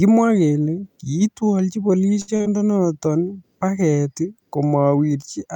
Kigimwa kele kiitwolchi polisiondonoton pageet komowrchi